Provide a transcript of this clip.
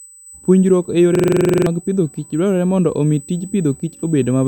Puonjruok e yore mag Agriculture and Food dwarore mondo omi tij pidhokich obed